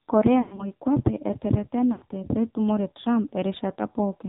Korea moikwape eteretenate petumore Trump'erishaata pokin'.